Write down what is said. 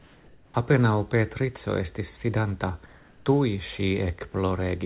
Apenaŭ Beatrico estis sidanta, tuj ŝi ekploregis.